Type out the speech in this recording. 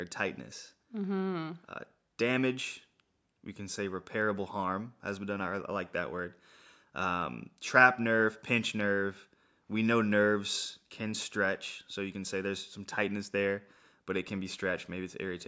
tightness. Mm-hmm. Uh, damage, we can say repairable harm. Has been done. I like that word. Um, trap nerve, pinch nerve. We know nerves can stretch, so you can say there's some tightness there, but it can be stretched. Maybe it's irritated.